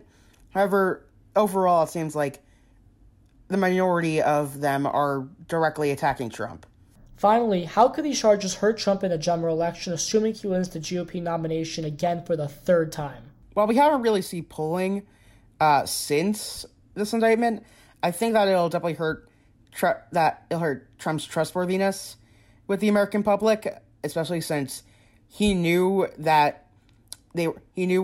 However, overall, it seems like the minority of them are directly attacking Trump. Finally, how could these charges hurt Trump in the general election, assuming he wins the GOP nomination again for the third time? Well, we haven't really seen polling uh, since this indictment, I think that it'll definitely hurt tr- that it'll hurt Trump's trustworthiness with the American public, especially since he knew that they he knew